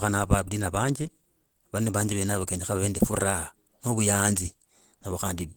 na valina vanje, valina venavo kenyakana vave nende furaha no obuyanzi. Kandi